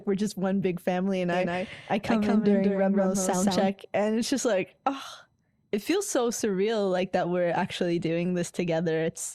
we're just one big family, and I I come in during Rebmo's sound check, and it's just like oh, it feels so surreal, like that we're actually doing this together. It's